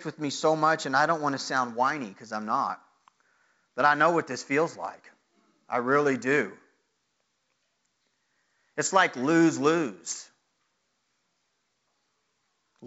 with me so much, and I don't want to sound whiny because I'm not. But I know what this feels like. I really do. It's like lose, lose.